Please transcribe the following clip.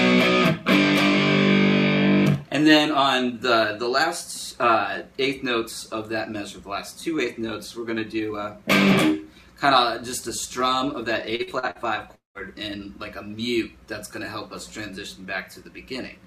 And then on the, the last uh, eighth notes of that measure, the last two eighth notes, we're going to do uh, kind of just a strum of that A flat 5 chord and like a mute that's going to help us transition back to the beginning.